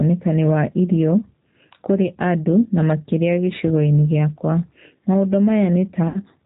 wonekani wa irio kũrĩ andũ na makĩria gicigo-inĩ giakwa. Maundũ maya nĩ ta